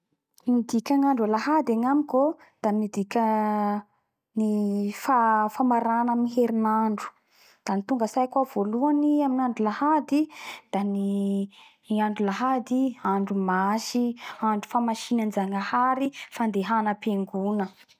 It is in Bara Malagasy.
Ny dikany andro Lahady agnamiko o da midika ny famarana ny herinandro da ny tonga atsaiko ao voalohany amy andro lahady da ny andro lahady andro Masy andro famasinanJagnahary fandehana Apengona